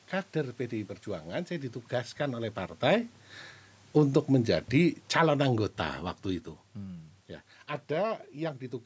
kader PDI Perjuangan saya ditugaskan oleh partai untuk menjadi calon anggota waktu itu. Hmm. Ya ada yang